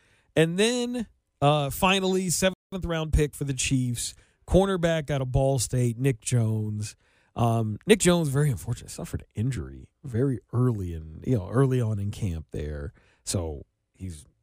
and then uh, finally, seventh round pick for the Chiefs, cornerback out of Ball State, Nick Jones. Um, Nick Jones, very unfortunate, suffered injury very early in you know early on in camp there, so he's